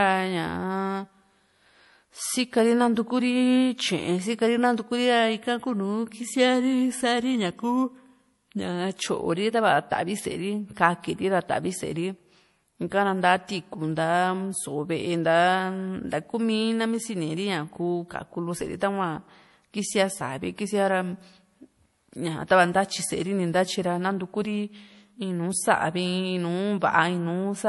ra ña ´sika ri nantukuri tye´e sikari nantukuri ra ika kuu´nu kisíari sa´ri ña kuu ña tyóo ri tava ta´vi sée ri kaaki ri ra ta´vi sée ri ika ra nta´a tiikú nta´a so´o ve´e nta´a ntakumii nami siniri ñá kú kakulu sée ri ñaka hua kísia savi kísia ra ña tava ntatyi sée ri ra nanutuku ri in nu sa´vi in va´a in nùù